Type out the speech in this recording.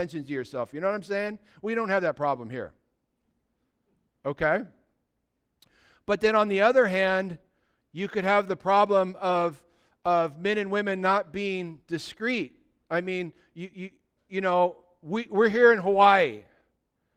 attention to yourself. You know what I'm saying? We don't have that problem here. Okay? But then on the other hand, you could have the problem of, of men and women not being discreet. I mean, you, you, you know, we, we're here in Hawaii